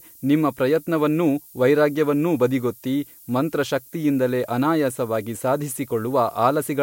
ನಿಮ್ಮ ಪ್ರಯತ್ನವನ್ನೂ ವೈರಾಗ್ಯವನ್ನೂ ಬದಿಗೊತ್ತಿ ಮಂತ್ರಶಕ್ತಿಯಿಂದಲೇ ಅನಾಯಾಸವಾಗಿ ಸಾಧಿಸಿಕೊಳ್ಳುವ